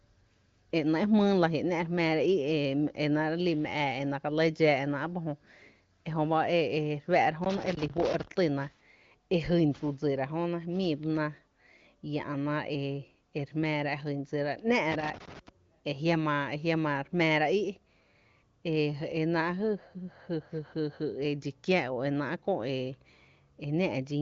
e ‘nɇɇ’ jmýý lⱥ, e jia re jmⱥⱥ ra í’ e náá’ re lí mⱥ ⱥⱥ e náá’ ka lɇ dxaa ba jö e jöba jöba e re fáá’ra e re lí fó’ re ñira e jyn tu dsira, e jiama re jmⱥⱥ ra í’ e náá’ jy jy jy e dxi kiä o e náá’ kö e náá’